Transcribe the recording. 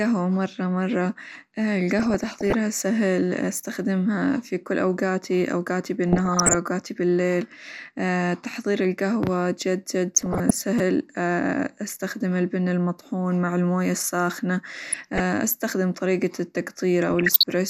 القهوة مرة مرة، القهوة تحظيرها سهل، أستخدمها في كل أوقاتي، أوقاتي بالنهار، أوقاتي بالليل، تحظير القهوة جد جد سهل، أستخدم البن المطحون مع الموية الساخنة، أستخدم طريقة التقطير ،أوالإسبريسو